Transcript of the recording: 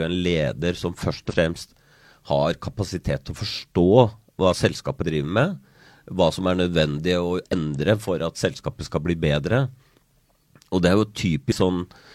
en leder som først og fremst har kapasitet til å forstå hva selskapet driver med, hva som er nødvendig å endre for at selskapet skal bli bedre. Og det er jo typisk sånn